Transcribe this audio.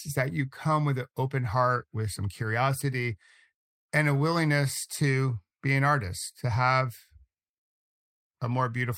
is that you come with an open heart, with some curiosity, and a willingness to be an artist, to have a more beautiful